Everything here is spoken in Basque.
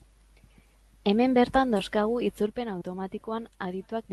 Hemen bertan dauzkagu itzulpen automatikoan adituak